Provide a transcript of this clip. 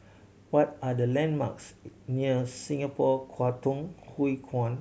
what are the landmarks near Singapore Kwangtung Hui Kuan